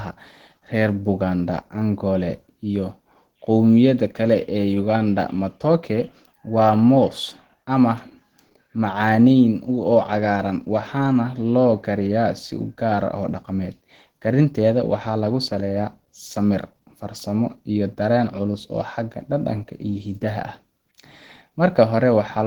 reer Buganda, Ankole, iyo qowmiyadaha kale ee dalka Uganda. Matooke waa moos aan macaanayn oo cagaaran, waxaana loo kariyaa si u gaar ah oo dhaqameed. Karinteeda waxaa lagu saleeyaa samir, farsamo iyo dareen culus oo xagga dhadhanka iyo hidaha ah. Marka hore, waxaan